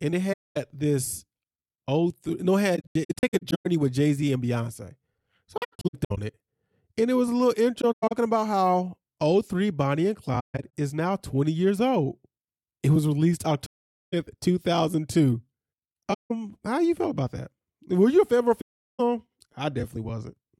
And it had this old, th- no, it had J- it take a journey with Jay Z and Beyonce. So I clicked on it, and it was a little intro talking about how 03 Bonnie and Clyde is now 20 years old. It was released October 10th, 2002. Um, how you feel about that? Were you ever a fan song? I definitely wasn't.